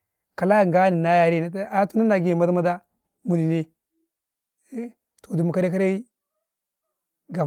kala gan ni 'ina ya re Nni, nagi maza-maza mini ne toh gidi karai-karai ga